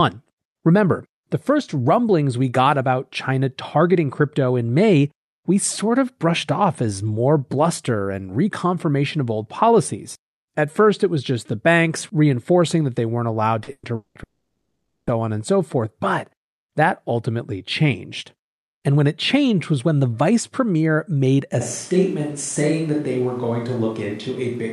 Remember, the first rumblings we got about China targeting crypto in May, we sort of brushed off as more bluster and reconfirmation of old policies. At first, it was just the banks reinforcing that they weren't allowed to interact so on and so forth. But that ultimately changed. And when it changed was when the vice premier made a statement saying that they were going to look into a Bitcoin